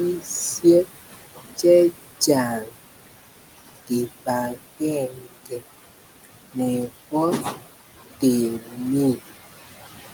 rabishek chechang kibakenge nebo temik,